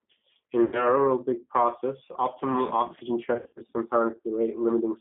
In aerobic process, optimal oxygen transfer is sometimes the rate limiting